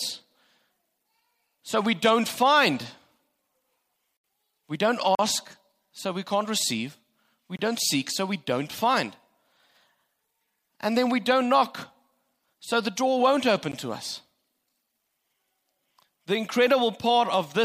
So we don't find. We don't ask, so we can't receive. We don't seek, so we don't find. And then we don't knock, so the door won't open to us. The incredible part of this